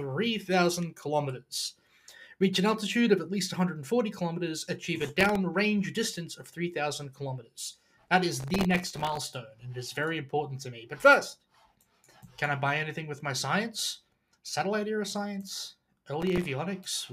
3,000 kilometers reach an altitude of at least 140 kilometers, achieve a downrange distance of 3,000 kilometers. That is the next milestone, and it is very important to me. But first, can I buy anything with my science? Satellite era science? Early avionics?